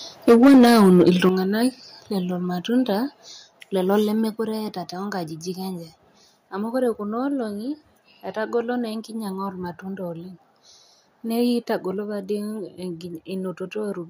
Ewuo naa aun iltung'ana lelo matunda lelo lemekure eata too nkajijik enye amu kore kuna oolong'i, etagolo naa enkinyanga oo lmatunda oleng'. Netagolo paa dei enototo o